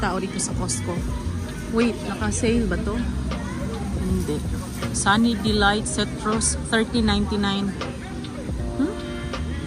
tao dito sa Costco. Wait, naka-sale ba to? Hindi. Sunny Delight Set Rose 30.99.